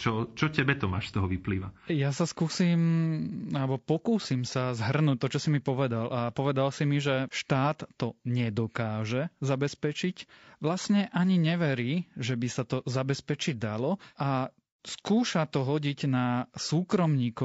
čo, čo tebe to máš z toho vyplýva. Ja sa skúsim, alebo pokúsim sa zhrnúť to, čo si mi povedal. A povedal si mi, že štát to nedokáže zabezpečiť. Vlastne ani neverí, že by sa to zabezpečiť dalo. A skúša to hodiť na súkromníkov